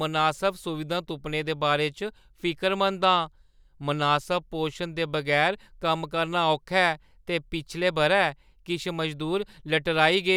मनासब सुविधां तुप्पने दे बारे च फिकरमंद आं। मनासब पोशन दे बगैर कम्म करना औखा ऐ, ते पिछले बʼरै किश मजूर लटराई गे